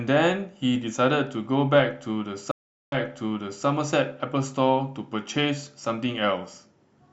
then he decided to go back to the Somerset Apple store to purchase something else